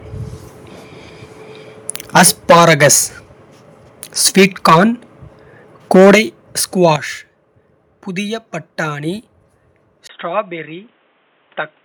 Asparagus, sweet corn. கோடை squash, புதிய பட்டாணி, ஸ்ட்ராபெர்ரி.